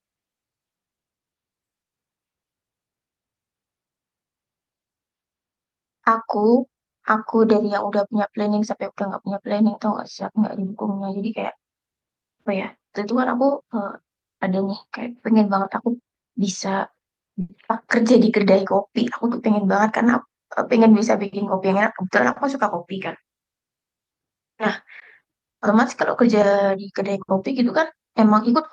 aku aku dari yang udah punya planning sampai udah nggak punya planning tau gak sih aku nggak didukungnya jadi kayak apa ya waktu itu kan aku eh, ada nih kayak pengen banget aku bisa, bisa kerja di kedai kopi aku tuh pengen banget karena aku, eh, pengen bisa bikin kopi yang enak kebetulan aku suka kopi kan nah otomatis kalau kerja di kedai kopi gitu kan emang ikut